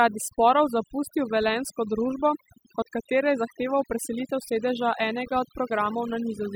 zaradi sporov zapustil velenjsko družbo, od katere je zahteval preselitev sedeža enega od programov na